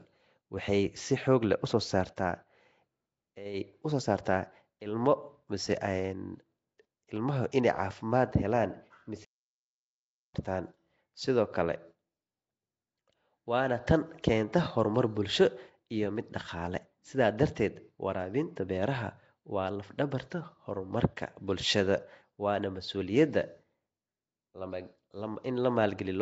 oo tayo leh, caafimaadka dadka ayaa fiicnaada, carruurta si wanaagsan bay wax u bartaan, waana tan keenta horumar bulsho iyo mid dhaqaale. Sidaas darteed, waraabinta beeraha waa laf dhabarta horumarka bulshada, waana mas’uuliyad la wadaago oo u baahan qorsheyn iyo maalgashi si